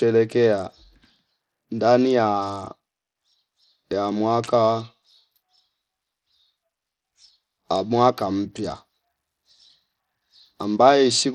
kusherekea ndani ya ya mwaka amwaka mpya ambaye